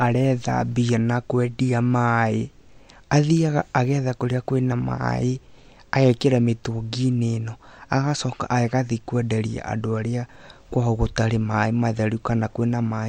aretha mbia na kwendia maaĩ , athiaga agetha kũrĩa kwĩna maaĩ agekĩra mĩtũngi-inĩ , agacoka agathiĩ kwenderia andũ arĩa kwao gũtarĩ maaĩ matheru kana kwĩna maaĩ